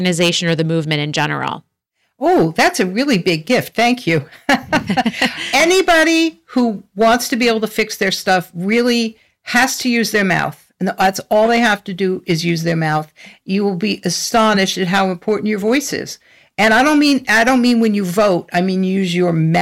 organization or the movement in general oh that's a really big gift thank you anybody who wants to be able to fix their stuff really has to use their mouth and that's all they have to do is use their mouth you will be astonished at how important your voice is and i don't mean i don't mean when you vote i mean use your